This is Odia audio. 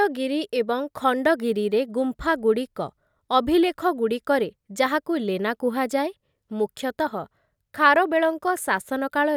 ଉଦୟଗିରି ଏବଂ ଖଣ୍ଡଗିରିରେ ଗୁମ୍ଫାଗୁଡ଼ିକ, ଅଭିଲେଖଗୁଡ଼ିକରେ ଯାହାକୁ ଲେନା କୁହାଯାଏ, ମୁଖ୍ୟତଃ ଖାରବେଳଙ୍କ ଶାସନକାଳରେ